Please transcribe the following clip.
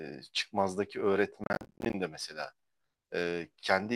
çıkmazdaki öğretmenin de mesela e, kendi